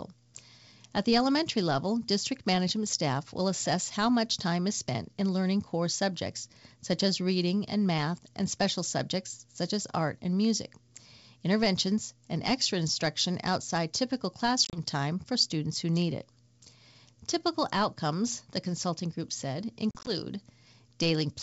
At the elementary level, district management staff will assess how much time is spent in learning core subjects, such as reading and math, and special subjects, such as art and music interventions, and extra instruction outside typical classroom time for students who need it. Typical outcomes, the consulting group said, include daily